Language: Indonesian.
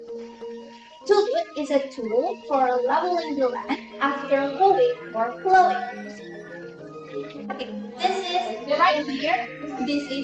Toolkit is a tool for leveling the land after hoeing or plowing. Okay, this is right here. This is